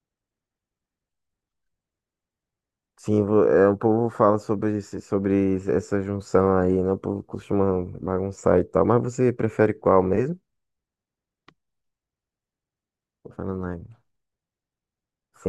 Sim, vo- é, o povo fala sobre, esse- sobre essa junção aí, né? O povo costuma bagunçar e tal. Mas você prefere qual mesmo? Tô falando aí.